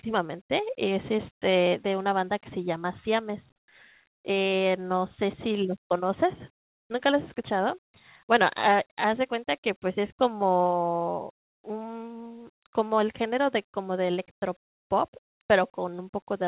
últimamente es este de una banda que se llama Siames. Eh, no sé si los conoces. ¿Nunca los has escuchado? Bueno, ha- haz de cuenta que pues es como un, como el género de como de electropop, pero con un poco de